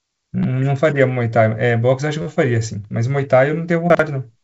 Não não faria Muay Thai. É, boxe eu acho que eu faria assim, mas Muay Thai eu não tenho vontade não.